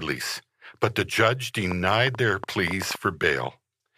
release, but the judge denied their pleas for bail.